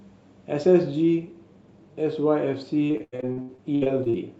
S S G S Y F C and E L D